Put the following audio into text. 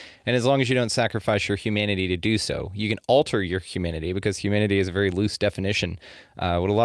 And as long as you don't sacrifice your humanity to do so, you can alter your humanity because humanity is a very loose definition. Uh, what a lot